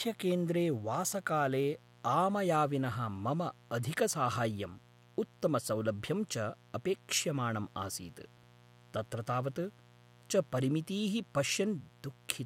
स्वास्थ्यकेन्द्रे वासकाले आमयाविनः मम अधिकसाहाय्यं, उत्तमसौलभ्यं च अपेक्ष्यमाणम् आसीत्, तत्र तावत् च परिमितीः पश्यन् दुःखितो